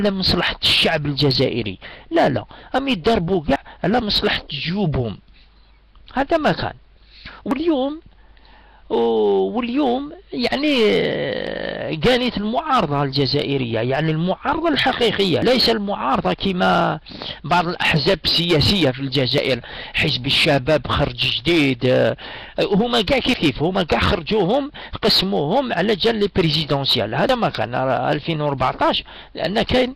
على مصلحة الشعب الجزائري لا لا أم يضربوا كاع على مصلحة جيوبهم هذا ما كان واليوم واليوم يعني كانت آه، المعارضة الجزائرية يعني المعارضة الحقيقية ليس المعارضة كما بعض الأحزاب السياسية في الجزائر حزب الشباب خرج جديد آه، هما كاع كيف كيف هما كاع خرجوهم قسموهم على جال لي بريزيدونسيال هذا ما كان 2014 لأن كاين